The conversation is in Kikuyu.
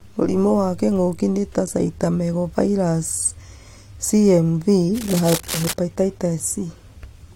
Mũrimũ wa kĩngũki nĩ ta cytomegalovirus(CMV) na hepatitis C.